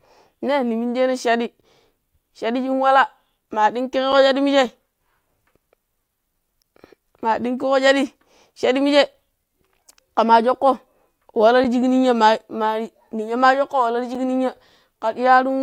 Ne, ne mimjeeno̱ shaɗi, shadi shin wala, maa dunkiƙeeƙo shaɗi mije, maa dinkiƙo shedi shadi mije kemaa sho̱ƙƙo walla ti shik ninya̱ mai mai ninya̱ maa sho̱ƙƙo walla ti shikk ninya̱ kira iya